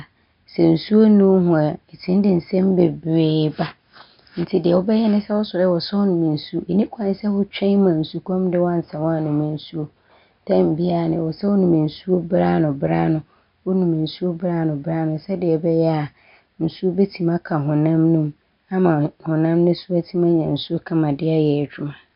sɛ nsuo nni wo ho a, ɔtim de nsɛm bebree ba nti deɛ wobɛyɛ ne sɛ wosɔre a ɔwɔ sɛ wonom nsuo. Ɔnni kwan sɛ wotwɛn ma nsukɔm de wo ansa woaanom nsuo. Berɛ biaa no ɔwɔ sɛ wonom nsuo berɛ ano berɛ ano sɛdeɛ ɔbɛyɛ a nsuo bɛtim aka honam ne mu ama honam ne so atim anya nsuo kama de ayɛ adwuma.